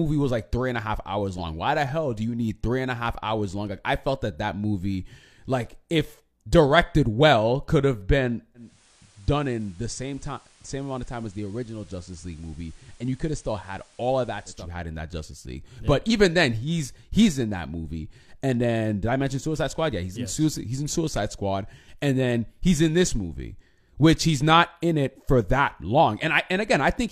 movie was like three and a half hours long. Why the hell do you need three and a half hours long? Like, I felt that that movie, like if directed well, could have been done in the same time same amount of time as the original Justice League movie, and you could have still had all of that stuff that you had in that Justice League. Yeah. But even then, he's he's in that movie, and then did I mention Suicide Squad? Yeah, he's yes. in Suicide, he's in Suicide Squad, and then he's in this movie, which he's not in it for that long. And I and again, I think